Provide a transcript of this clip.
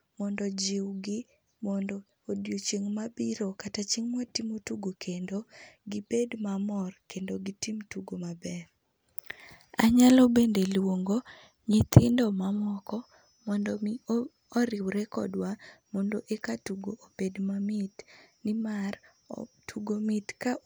mondo ojiw gi mondo odiochieng ma biro kata chieng ma watimo tigo kendo gibed mamor kendo gitim tugo maber. Anyalo bende luongo nyithindo mamoko mondo mi oriwre kodwa mondo eka tugo obed mamit nimar tugo mit ka